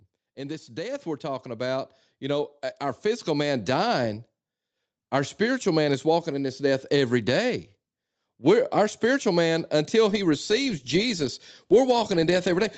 And this death we're talking about, you know, our physical man dying, our spiritual man is walking in this death every day. We're, our spiritual man, until he receives Jesus, we're walking in death every day.